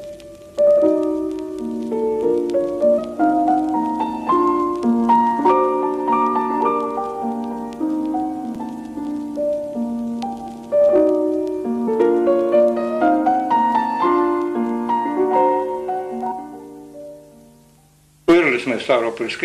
Эвакуировались мы из Ставропольский